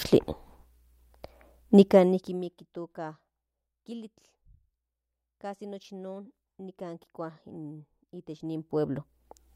teshkli nikan miek tiktoka kilitl casi nochi non kikua itech nin pueblo